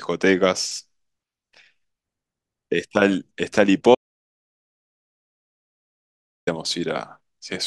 discotecas. Está el, está el hipódromo podríamos ir a, si es